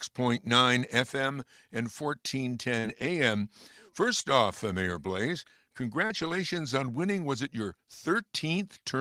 FM and 1410 AM. First off, uh, Mayor Blais, Congratulations on winning. Was it your 13th